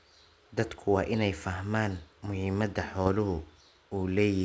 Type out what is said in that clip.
Dadku waa inay fahmaan muhiimadda xooluhu u